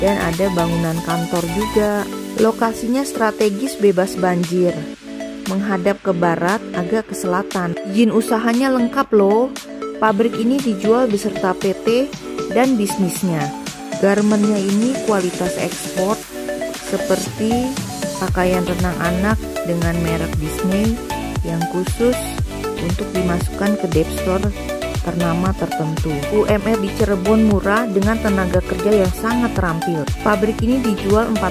dan ada bangunan kantor juga. Lokasinya strategis bebas banjir, menghadap ke barat agak ke selatan. Izin usahanya lengkap loh. Pabrik ini dijual beserta PT dan bisnisnya. Garmennya ini kualitas ekspor seperti pakaian renang anak dengan merek Disney yang khusus untuk dimasukkan ke Depth store ternama tertentu. UMR e di Cirebon murah dengan tenaga kerja yang sangat terampil. Pabrik ini dijual 48